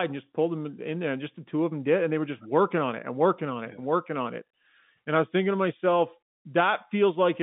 and just pulled him in there, and just the two of them did, and they were just working on it and working on it and working on it. And I was thinking to myself, that feels like